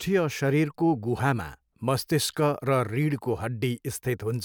पृष्ठीय शरीरको गुहामा मस्तिष्क र रीढको हड्डी स्थित हुन्छ।